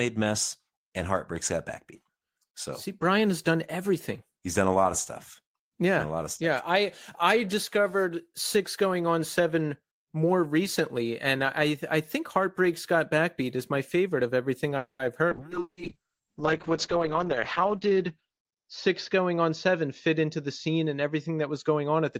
made mess, and Heartbreaks Got Backbeat. So see, Brian has done everything. He's done a lot of stuff. Yeah. A lot of stuff. Yeah. I I discovered six going on seven more recently, and I I think Heartbreaks Got Backbeat is my favorite of everything I've heard. really like what's going on there. How did six going on seven fit into the scene and everything that was going on at the